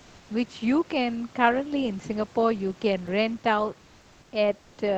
which you can currently in Singapore you can rent out at